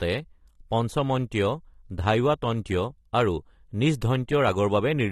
পঞ্চমন্ত্য, ধাইৱতন্ত্য আৰু নিষধন্ত্য ৰাগৰ বাবে